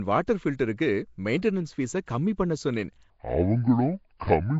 water ஃபில்டருக்கு maintenance fees கம்மி பண்ண சொன்னேன், அவங்களும் கம்மி